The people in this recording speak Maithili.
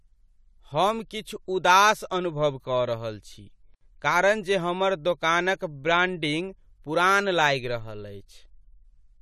हम किछु उदास अनुभव कऽ रहल छी कारण जे हमर दोकानक ब्रांडिंग पुरान लागि रहल अछि।